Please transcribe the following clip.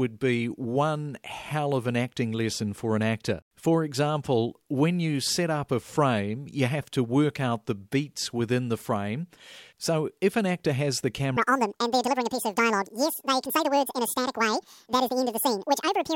would be one hell of an acting lesson for an actor. For example, when you set up a frame, you have to work out the beats within the frame. So, if an actor has the camera on them and they're delivering a piece of dialogue, yes, they can say the words in a static way that is the end of the scene, which over a period